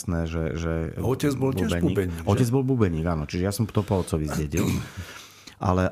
jasné, že... že Otec bol bubeník. tiež bubeník. Že? Otec bol bubeník, áno, čiže ja som to po otcovi zdedil. Ale